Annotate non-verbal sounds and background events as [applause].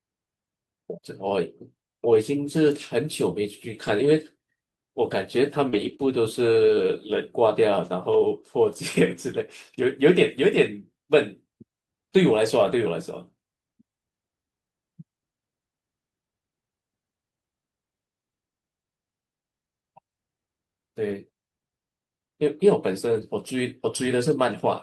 这我我已经是很久没去看，因为我感觉他每一部都是人挂掉，然后破戒 [laughs] 之类，有有点有点闷。对我来说啊，对我来说啊，对，因为因为我本身我追我追的是漫画，